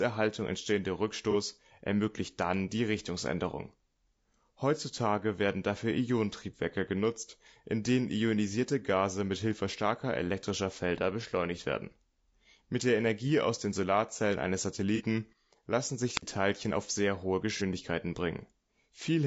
entstehende Rückstoß ermöglicht dann die Richtungsänderung. Heutzutage werden dafür Ionentriebwerke genutzt, in denen ionisierte Gase mit Hilfe starker elektrischer Felder beschleunigt werden. Mit der Energie aus den Solarzellen eines Satelliten lassen sich die Teilchen auf sehr hohe Geschwindigkeiten bringen – viel